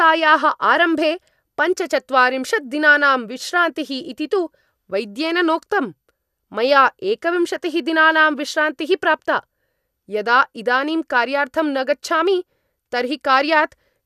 चिकित्सायाः आरम्भे पञ्चचत्वारिंशत् दिनानां विश्रान्तिः इति तु वैद्येन नोक्तम्, मया एकविंशतिः दिनानां विश्रान्तिः प्राप्ता, यदा इदानीं कार्यार्थं न गच्छामि तर्हि कार्यात्